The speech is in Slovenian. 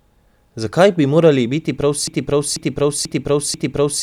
Zakaj bi morali biti prav vsi